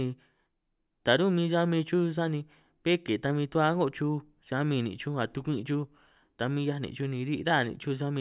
ni taj run' bin si a'min chuj sani bé ke ta bi tu'ba a'ngo chuj, si a'min nin' chuj nga tukwin' chuj ta bin 'hiaj nin' chuj ni ri' ra nin' chuj si a'min